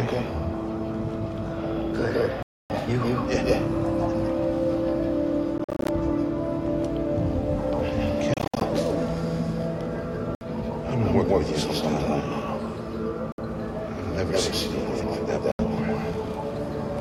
more of these sometime. I've never seen anything like that before.